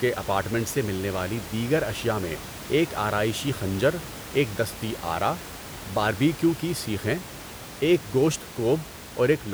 کے اپارٹمنٹ سے ملنے والی دیگر اشیاء میں ایک آرائشی خنجر، ایک دستی آرا، باربکیو کی سیخیں، ایک گوشت کوب اور ایک